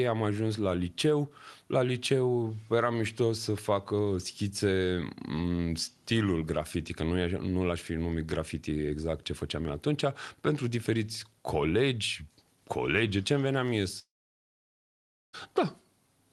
am ajuns la liceu. La liceu era mișto să fac schițe mm, stilul grafiti, că nu, nu l-aș fi numit grafiti exact ce făceam eu atunci, pentru diferiți colegi, colege, ce-mi venea mie să, Da,